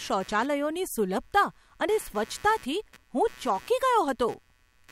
શૌચાલયોની સુલભતા અને સ્વચ્છતાથી હું ચોંકી ગયો હતો.